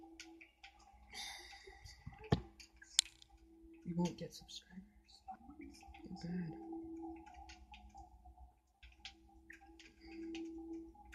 You won't get subscribers. Why? You're